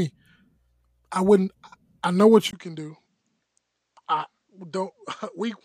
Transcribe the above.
I wouldn't. I know what you can do. I don't. We